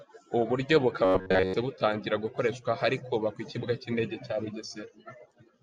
Ubu buryo bukaba bwahise butangira gukoreshwa ahari kubakwa Ikibuga cy’Indege cya Bugesera.